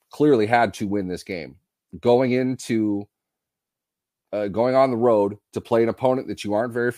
clearly had to win this game going into uh, going on the road to play an opponent that you aren't very